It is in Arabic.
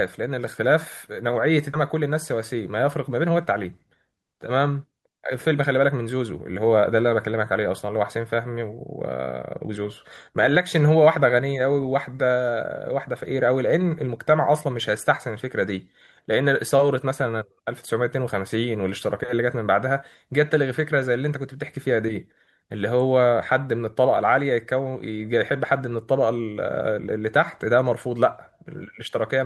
لان الاختلاف نوعيه انما كل الناس سواسيه ما يفرق ما بينهم هو التعليم تمام فيلم خلي بالك من زوزو اللي هو ده اللي انا بكلمك عليه اصلا اللي هو حسين فهمي و- وزوزو ما قالكش ان هو واحده غنيه قوي وواحده واحده فقيره قوي لان المجتمع اصلا مش هيستحسن الفكره دي لان ثوره مثلا 1952 والاشتراكيه اللي جت من بعدها جت تلغي فكره زي اللي انت كنت بتحكي فيها دي اللي هو حد من الطبقه العاليه يتكون يج- يحب حد من الطبقه ال- اللي تحت ده مرفوض لا الاشتراكيه